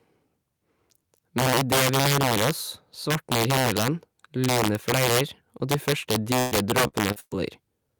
Men idet vi nærmer oss, svartner himmelen, lynet flerrer , og de første digre dråpene faller.